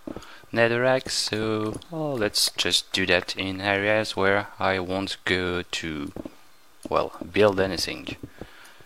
netherrack, so oh, let's just do that in areas where I won't go to, well, build anything.